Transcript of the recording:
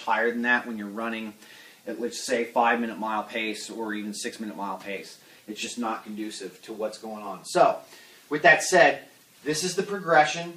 higher than that when you're running at, let's say, five minute mile pace or even six minute mile pace. It's just not conducive to what's going on. So, with that said, this is the progression